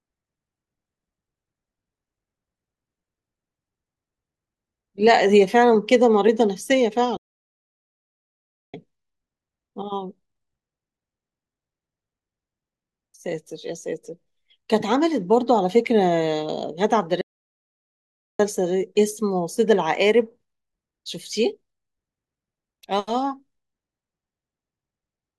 لا هي فعلا كده مريضه نفسيه فعلا اه ساتر يا ساتر كانت عملت برضو على فكرة غادة عبد الرازق مسلسل اسمه صيد العقارب شفتيه؟ اه